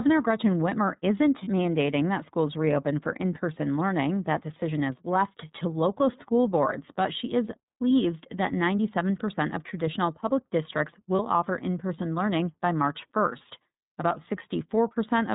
Governor Gretchen Whitmer isn't mandating that schools reopen for in person learning. That decision is left to local school boards, but she is pleased that 97% of traditional public districts will offer in person learning by March 1st. About 64% of